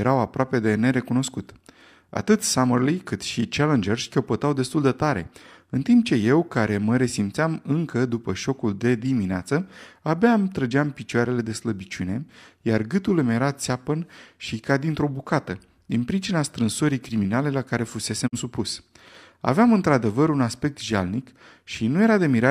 erau aproape de nerecunoscut. Atât Summerlee cât și Challenger căpătau destul de tare, în timp ce eu, care mă resimțeam încă după șocul de dimineață, abia îmi trăgeam picioarele de slăbiciune, iar gâtul îmi era țeapăn și ca dintr-o bucată, din pricina strânsorii criminale la care fusesem supus. Aveam într-adevăr un aspect jalnic și nu era de mirare